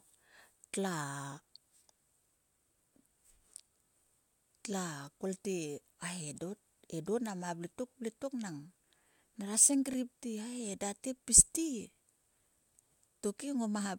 tla tla kol te ae edo nama vle tok vle tok nang senkrip te ai rda tngai pis